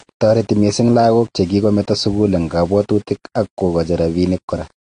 Toreti missing lagok chekikometo sukul eng kabwatutik ak kokochi rabiinik kora